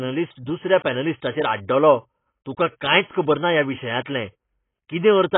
Panellist दुसऱ्या पॅनलिस्टाचेर आड्डलोः "तुका कांयच खबर ना ह्या विशयांतलें. कितें अर्थ